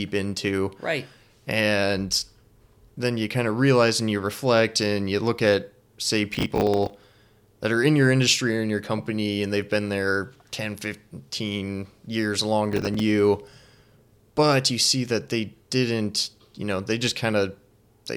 deep into. Right. And then you kind of realize and you reflect and you look at, say, people that are in your industry or in your company and they've been there 10, 15 years longer than you, but you see that they didn't, you know, they just kind of they